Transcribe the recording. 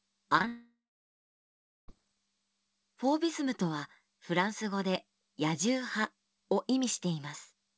アンフォービスムとはフランス語で野獣派を意味しています